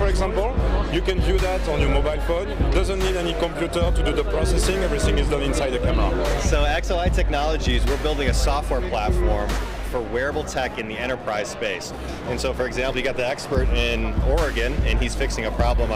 for example. You can view that on your mobile phone. Doesn't need any computer to do the processing. Everything is done inside by the So XOeye Technologies, we're building a software platform for wearable tech in the enterprise space. And so, for example, you got the expert in Oregon, and he's fixing a problem on